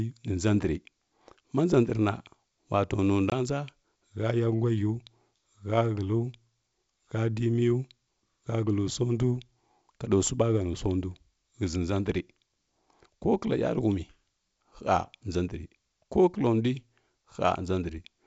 nʒa ndri ma nʒa ndr na ulato nundua nʒa shə ya gurghəu, ghə həlu, shə dimiu, ghə hələsudu kadosuɓahənusundu shəʒi nʒa ndri, ko kla yər yərohumi hə nʒə ndr ko kundui hə nʒa ndri